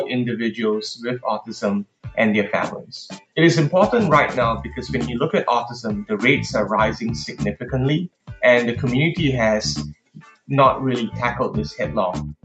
individuals with autism and their families. It is important right now because when you look at autism, the rates are rising significantly and the community has not really tackled this headlong.